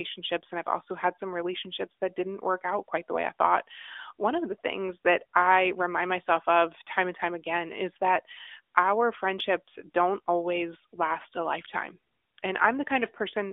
relationships and I've also had some relationships that didn't work out quite the way I thought, one of the things that I remind myself of time and time again is that our friendships don't always last a lifetime. And I'm the kind of person